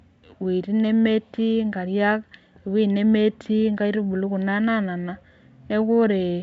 iweujiti nemetii inkariak nemetii ikaitubulu kuna nanana. niaku ore